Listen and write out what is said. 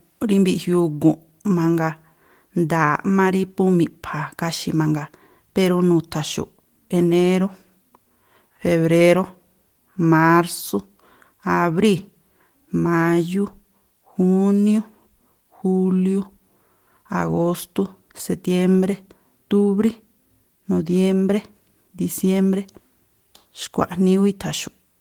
rí mbiꞌjiuu gu̱nꞌ mangaa. Nda̱a̱ꞌ má rí phú miꞌpha̱a̱ kháxi̱ mangaa, pero nu̱tha̱xu̱ꞌ enérú, febréró, mársú, abríi̱, máyú, júniú, júliú, agóstú, setiémbré, túbrí, nobiémbré, diciémbré. Xkua̱ꞌnii ú i̱tha̱ xu̱ꞌ.